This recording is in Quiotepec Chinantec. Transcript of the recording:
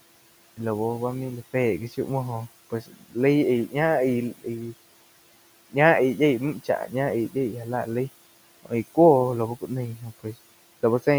lau main la féh gi shiu muo joh pues lai aih ñah ai ñá aig yíeh muh chá yieh gá la lai aí cúo oh lau ku naí jo pues lau zé